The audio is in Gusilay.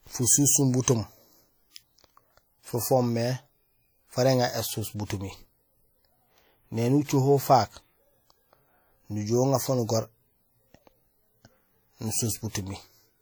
Fususum butum fo foomé fara éŋa ésuus butumi. Néni ucoho ufaak, nujuhé uŋa fo nugoor nusuus butumi,